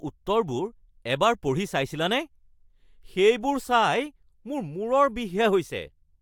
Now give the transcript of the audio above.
উত্তৰবোৰ এবাৰ পঢ়ি চাইছিলানে? সেইবোৰ চাই মোৰ মূৰৰ বিষহে হৈছে (শিক্ষক)